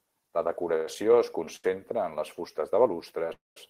La decoració es concentra en les fustes dels balustres,